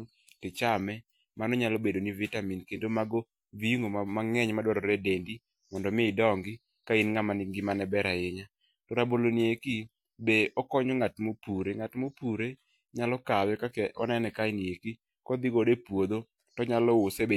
, tichame. Mano nyalo bedoni vitamin kendo mago viungo mang'eny madwarore e dendi, mondo mi idongi ka in ng'ama ngimane ber ahinya. To rabolo ni eki, be okonyo ng'at mopure. Ng'at mopure, nyalo kawe kake onene kaeni eki, kodhi godo e puodho, tonyalo use e bei